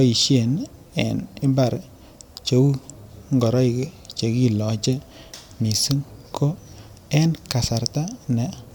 boishen en imbar che uu ngoroik che kiloche missing ko en kasarta ne